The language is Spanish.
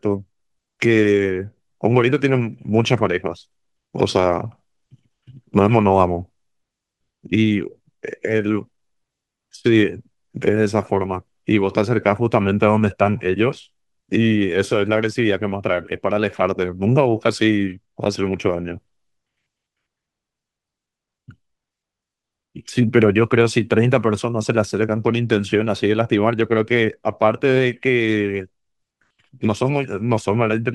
esto, que un gorila tiene muchas parejas, o sea, no es monógamo, y él, sí, es de esa forma, y vos te acercás justamente a donde están ellos, y eso es la agresividad que mostrar, es para alejarte, nunca buscas si va a hacer mucho daño. Sí, pero yo creo si treinta personas se le acercan con intención así de lastimar, yo creo que aparte de que no son, no son más